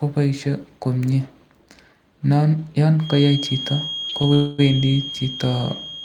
koboisye komnye, yon kayait chito, kowendi chito